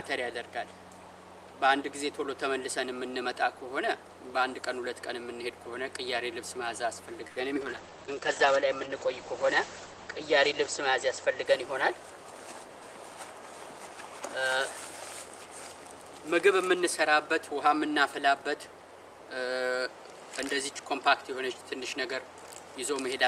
ማተር ያደርጋል። በአንድ ጊዜ ቶሎ ተመልሰን የምንመጣ ከሆነ በአንድ ቀን ሁለት ቀን የምንሄድ ከሆነ ቅያሬ ልብስ መያዝ አስፈልገንም ይሆናል። ግን ከዛ በላይ የምንቆይ ከሆነ ቅያሬ ልብስ መያዝ ያስፈልገን ይሆናል። ምግብ የምንሰራበት፣ ውሃ የምናፈላበት እንደዚች ኮምፓክት የሆነች ትንሽ ነገር ይዞ መሄድ